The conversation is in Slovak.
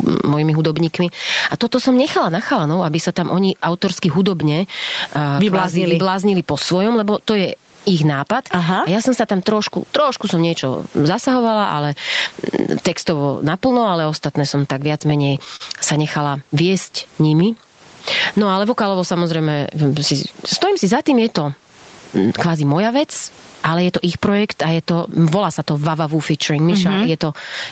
mojimi hudobníkmi. A toto som nechala na chalanov, aby sa tam oni autorsky hudobne uh, vybláznili. vybláznili po svojom, lebo to je ich nápad. Aha. A ja som sa tam trošku, trošku som niečo zasahovala, ale textovo naplno, ale ostatné som tak viac menej sa nechala viesť nimi. No ale vokálovo samozrejme, si, stojím si za tým, je to kvázi moja vec, ale je to ich projekt a je to, volá sa to Vavavu featuring Miša, mm-hmm. je to